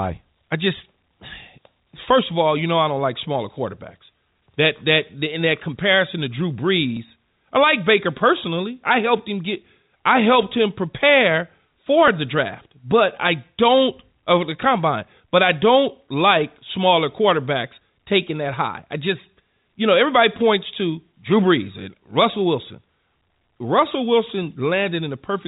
Why? I just first of all, you know, I don't like smaller quarterbacks. That that in that comparison to Drew Brees, I like Baker personally. I helped him get. I helped him prepare for the draft, but I don't of the combine. But I don't like smaller quarterbacks taking that high. I just, you know, everybody points to Drew Brees and Russell Wilson. Russell Wilson landed in a perfect